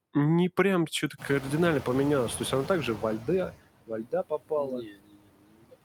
не прям что-то кардинально поменялось. То есть она также во льда, во льда попала. Не, не, не, не во льда попала. А,